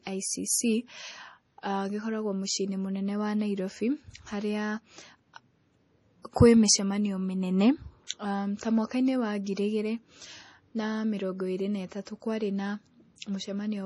KICC. Gĩkoragwo mũciĩ-inĩ mũnene wa Nairobi harĩa kwĩ mĩcemanio mĩnene, ta mwaka -inĩ wa ngiri igĩrĩ na mĩrongo ĩrĩ na ĩtatũ kwarĩ na mũcemanio